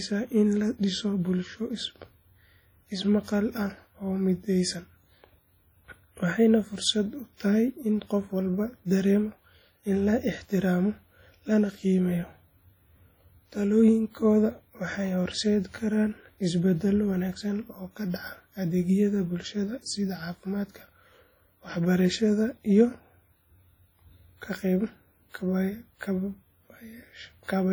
in la dhiso bulsho ismaqal ah oo midaysan, waxayna fursad u tahay in qof walba dareemo in la ixtiraamayo lana qiimeynayo. Talooyinkooda waxay horseedi karaan isbeddel wanaagsan oo ka dhaca adeegyada bulshada sida caafimaadka, waxbarashada iyo